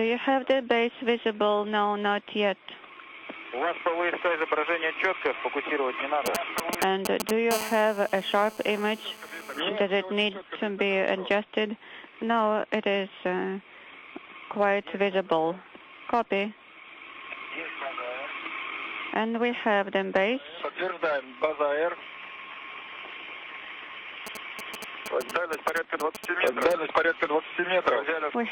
do you have the base visible? No, not yet. And uh, do you have a sharp image? Does it need to be adjusted? No, it is uh, quite visible. Copy. And we have the base. We